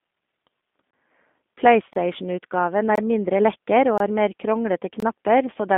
Playstationutgaven er mindre lekker og har mer kronglete knapper, så